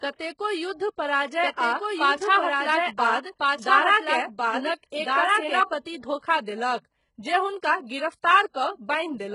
कतेको युद्ध, पराजय आ पाछाँ हटलाक बाद, दाराकेँ हुनक एकटा सेनापति धोखा देलक, जे हुनका गिरफ्तारकऽ बान्हि